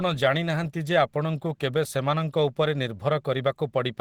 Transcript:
ଜାଣି ନାହାଁନ୍ତି ଯେ ଆପଣଙ୍କୁ କେବେ ସେମାନଙ୍କ ଉପରେ ନିର୍ଭର କରିବାକୁ ପଡ଼ିପାରେ